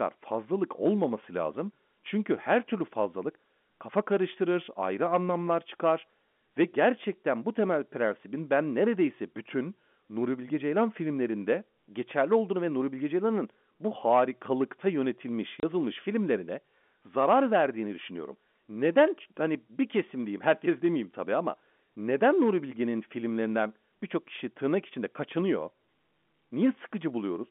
Fazlalık olmaması lazım. Çünkü her türlü fazlalık kafa karıştırır, ayrı anlamlar çıkar ve gerçekten bu temel prensibin ben neredeyse bütün Nuri Bilge Ceylan filmlerinde geçerli olduğunu ve Nuri Bilge Ceylan'ın bu harikalıkta yönetilmiş, yazılmış filmlerine zarar verdiğini düşünüyorum. Neden hani bir kesim diyeyim, herkes demeyeyim tabii ama neden Nuri Bilge'nin filmlerinden birçok kişi tırnak içinde kaçınıyor. Niye sıkıcı buluyoruz?